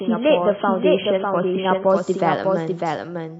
Singapore he laid the foundation for Singapore's development